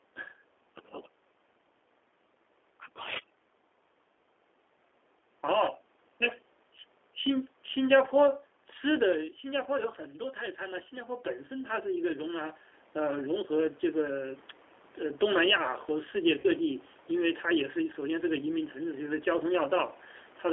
哦，新新加坡吃的，新加坡有很多泰餐呢、新加坡本身它是一个容纳呃融合这个呃东南亚和世界各地，因为它也是首先是个移民城市，就是交通要道，它